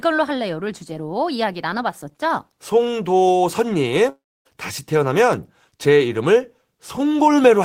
이걸로 할래요를 주제로 이야기 나눠봤었죠? 송도선님, 다시 태어나면 제 이름을 송골매로